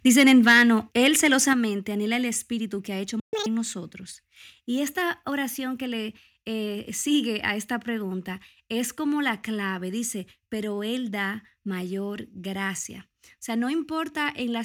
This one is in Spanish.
dicen en vano, Él celosamente anhela el Espíritu que ha hecho morar en nosotros? Y esta oración que le eh, sigue a esta pregunta es como la clave. Dice, pero Él da mayor gracia. O sea, no importa en la